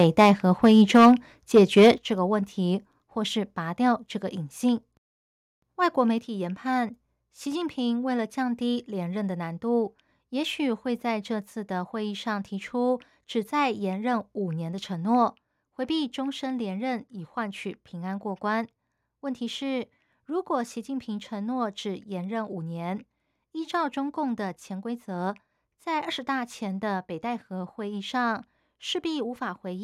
北戴河会议中解决这个问题，或是拔掉这个隐性。外国媒体研判，习近平为了降低连任的难度，也许会在这次的会议上提出只在延任五年的承诺，回避终身连任，以换取平安过关。问题是，如果习近平承诺只延任五年，依照中共的潜规则。在二十大前的北戴河会议上，势必无法回